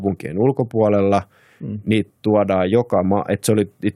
kaupunkien ulkopuolella, mm. niitä tuodaan joka maa, että se oli itse